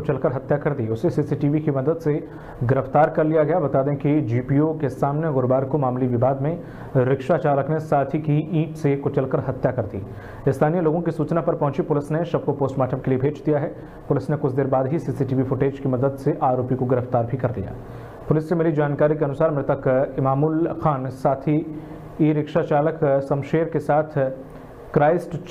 कुचलकर हत्या कर दी उसे सीसीटीवी की मदद से गिरफ्तार कर लिया गया बता दें कि जीपीओ के सामने गुरुवार को मामली विवाद में रिक्शा चालक ने साथी की ईंट से कुचलकर हत्या कर दी स्थानीय लोगों की सूचना पर पहुंची पुलिस ने शव को पोस्टमार्टम के लिए भेज दिया है पुलिस ने कुछ देर बाद ही सीसीटीवी फुटेज की मदद से आरोपी को गिरफ्तार भी कर लिया पुलिस से मिली जानकारी के अनुसार मृतक इमामुल खान साथी ई रिक्शा चालक शमशेर के साथ क्राइस्ट